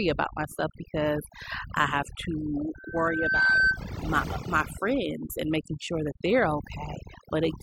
about myself because I have to worry about my my friends and making sure that they're okay. But